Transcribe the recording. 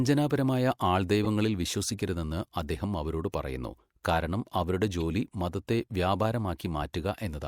വഞ്ചനാപരമായ ആൾദൈവങ്ങളിൽ വിശ്വസിക്കരുതെന്ന് അദ്ദേഹം അവരോട് പറയുന്നു, കാരണം അവരുടെ ജോലി മതത്തെ വ്യാപാരമാക്കി മാറ്റുക എന്നതാണ്.